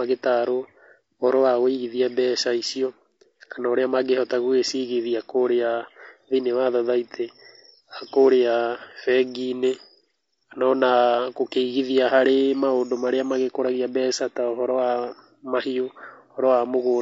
magĩtaro ũhoro wa ũigithia mbeca icio, kana ũrĩa mangĩhota gũgĩcigithia kũrĩa thĩiniĩ wa thothaitĩ, kũrĩa bengi-inĩ no na gũkĩigithia harĩ maũndũ marĩa magĩkũragia mbeca ta ũhoro wa mahiũ, ũhoro wa mũgũnda,